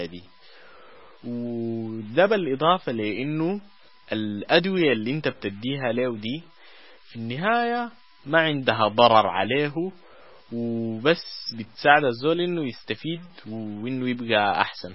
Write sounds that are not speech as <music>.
دي و <hesitation> ده بلاضافة لانو الادوية الانت بتديها ليه دي في النهاية ما عندها ضرر عليه و <hesitation> بس بتساعد الزول انو يستفيد و انو يبقى احسن.